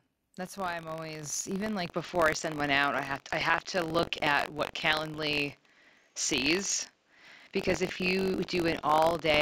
That's why I'm always even like before I send one out, I have to, I have to look at what Calendly sees because if you do an all